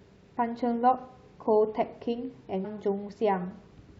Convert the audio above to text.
Tan Cheng Lock Ko Teck Kin and Chua Joon Siang